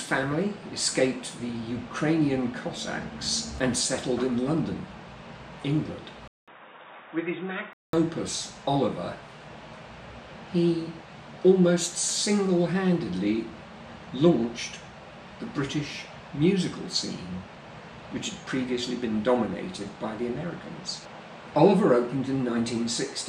family escaped the Ukrainian Cossacks and settled in London, England. With his magnum opus, Oliver, he almost single handedly launched the British musical scene, which had previously been dominated by the Americans. Oliver opened in 1960